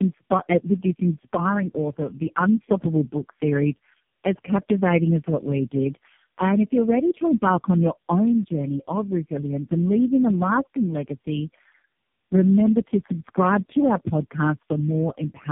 inspi- eh, with this inspiring author of the Unstoppable book series as captivating as what we did. And if you're ready to embark on your own journey of resilience and leaving a lasting legacy, Remember to subscribe to our podcast for more empowering